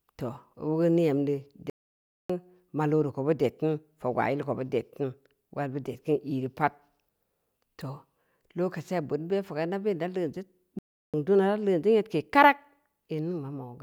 too obu ma niyam meu ded nn, malori ko bud ed nn, fogwaa-yil ko bud ed nn wal bud ed ze iireu pad, too, lokaciya beud n be fog ana be’n da leun ze zong duna da leun ze nyed ke karak, in ningn ma ma’u